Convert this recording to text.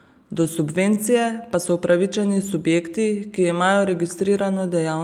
Do subvencije pa so upravičeni subjekti, ki imajo registrirano